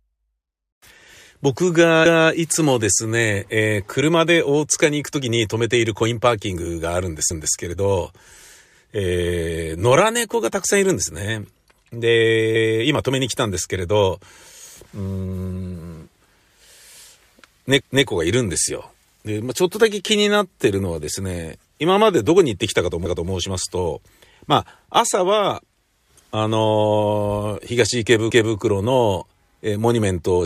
僕がいつもですね、えー、車で大塚に行くときに止めているコインパーキングがあるんですけれど、えー、野良猫がたくさんいるんですね。で、今止めに来たんですけれど、うーん、猫がいるんですよ。で、まあ、ちょっとだけ気になってるのはですね、今までどこに行ってきたかと申しますと、まあ、朝は、あのー、東池袋の、えー、モニュメント